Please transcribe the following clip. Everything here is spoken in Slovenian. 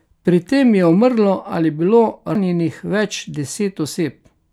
Pri tem je umrlo ali bilo ranjenih več deset oseb.